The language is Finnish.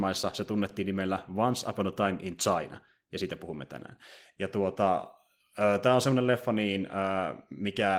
länsimaissa se tunnettiin nimellä Once Upon a Time in China, ja siitä puhumme tänään. Ja tuota, Tämä on semmoinen leffa, niin, mikä